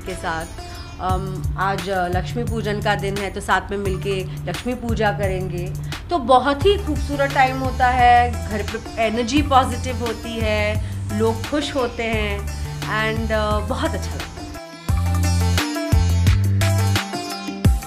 के साथ आज लक्ष्मी पूजन का दिन है तो साथ में मिलके लक्ष्मी पूजा करेंगे तो बहुत ही खूबसूरत टाइम होता है घर पे एनर्जी पॉजिटिव होती है लोग खुश होते हैं एंड बहुत अच्छा लगता है